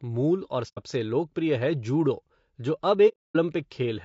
मूल और सबसे लोकप्रिय है जूडो, जो अब एक ओलंपिक खेल